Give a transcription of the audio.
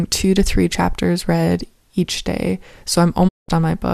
two to three chapters read each day. So I'm almost on my book.